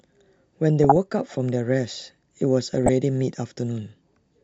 when they woke up from their rest IT was already mid afternoon